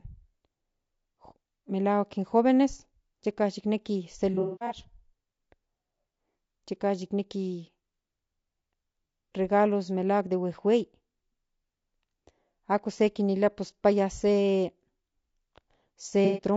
melahuak in jovenes yeka yikneki celular neki regalos de huejuei ako se kilia úes paya se